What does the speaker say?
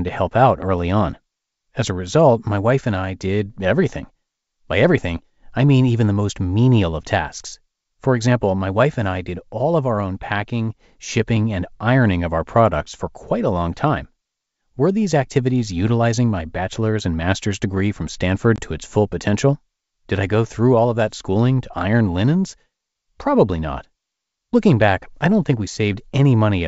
to help out early on. As a result, my wife and I did everything. By everything, I mean even the most menial of tasks. For example, my wife and I did all of our own packing, shipping, and ironing of our products for quite a long time. Were these activities utilizing my bachelor's and master's degree from Stanford to its full potential? Did I go through all of that schooling to iron linens? Probably not. Looking back, I don't think we saved any money at